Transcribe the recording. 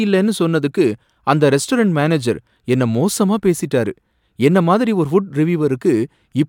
சரியில்லனு சொன்னதுக்கு அந்த restaurant manager என்ன மோசமா பேசிட்டாரு, என்ன மாதிரி ஒரு ஃபுட் ரிவ்யுவருக்கு